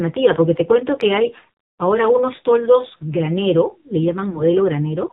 alternativa? Porque te cuento que hay ahora unos toldos granero, le llaman modelo granero,